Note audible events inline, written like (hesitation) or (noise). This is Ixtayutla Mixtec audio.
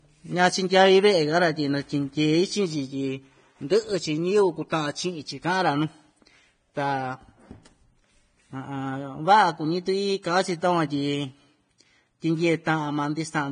ñachindyai ve'e ka'an‑ra tyi natyindyei chi'in‑chi tyi ndɨ'ɨ‑chi ñɨvɨ kuta'an chi'in‑chi ka'an‑ra nu ta (hesitation) va'a kuñi tuki ka'an‑chi takuan tyi tyindyee ta'an maa‑ndi sta'an‑ndi